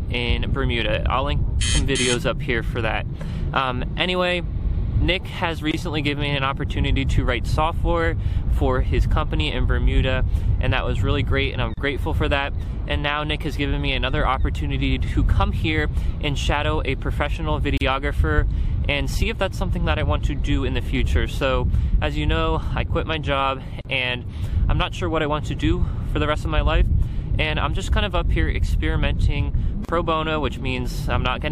in Bermuda. I'll link some videos up here for that. Um, anyway, Nick has recently given me an opportunity to write software for his company in Bermuda, and that was really great, and I'm grateful for that. And now Nick has given me another opportunity to come here and shadow a professional videographer and see if that's something that I want to do in the future. So, as you know, I quit my job, and I'm not sure what I want to do for the rest of my life and I'm just kind of up here experimenting pro bono, which means I'm not